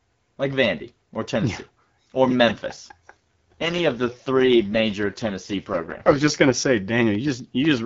like Vandy or Tennessee yeah. or Memphis. any of the three major Tennessee programs. I was just gonna say, Daniel, you just you just